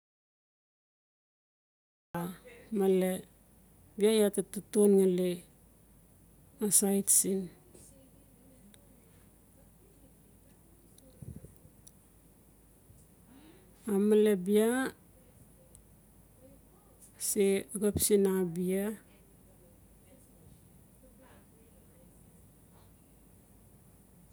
tinaxa araramale bia iaa ta taton ngali asait sii. a mele bia se xap siin a bia